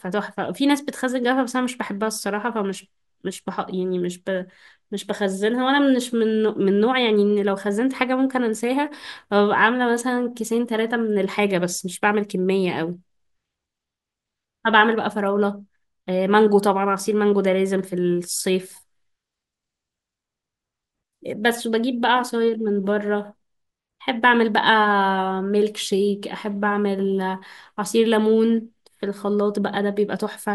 تحفة في ناس بتخزن جافة بس انا مش بحبها الصراحة فمش مش بح... يعني مش ب... مش بخزنها وانا مش من من نوع يعني ان لو خزنت حاجة ممكن انساها ببقى عاملة مثلا كيسين ثلاثة من الحاجة بس مش بعمل كمية قوي انا بعمل بقى فراولة آه، مانجو طبعا عصير مانجو ده لازم في الصيف بس بجيب بقى عصاير من بره احب اعمل بقى ميلك شيك احب اعمل عصير ليمون في الخلاط بقى ده بيبقى تحفة